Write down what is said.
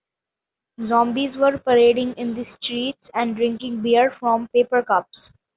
Zombies were parading in the streets and drinking beer from paper cups.